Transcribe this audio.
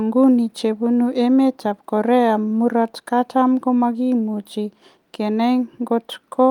nguno chebunu emet ab Korea murot katam ko makimuch kenai kotko